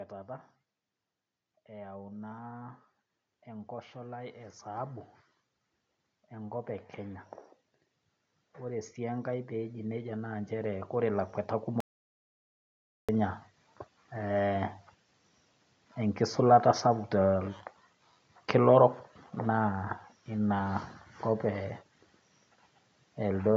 kwatata eyau naa enkosholai esaabu enkop e Kenya. Ore si enkae peji nejia na ore lakwatak kumok Kenya enkisulata sapuk torkila orok na inakop e Eldoret